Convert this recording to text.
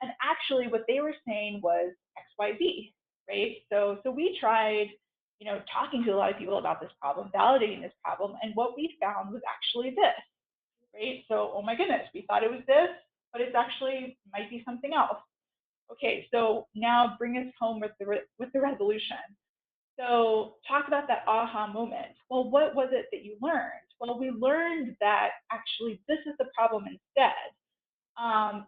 and actually what they were saying was XYZ, right? So, so we tried, you know, talking to a lot of people about this problem, validating this problem, and what we found was actually this, right? So, oh my goodness, we thought it was this, but it's actually might be something else. Okay, so now bring us home with the, with the resolution. So talk about that aha moment. Well, what was it that you learned? Well, we learned that actually this is the problem instead. Um,